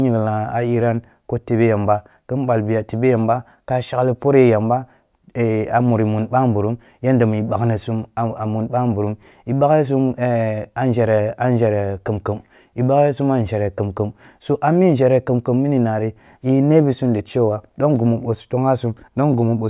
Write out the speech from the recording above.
yi ying la iran ko tibe yamba, kin val biya tebe yamba ka shaghi pore yamba e a muri mun bamburum yadola mai baghni sum a a mun bambuurum i baghi sum e a nzhere-a nzhere kem kem, i baghre sum a nzhere so a mi nzhere ken kem mini nari i ne bi sum da chiwa dom gammu bo si togha sum, dom gimu